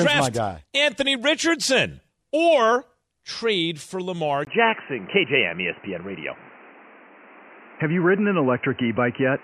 draft Anthony Richardson or trade for Lamar Jackson? KJM ESPN Radio. Have you ridden an electric e-bike yet?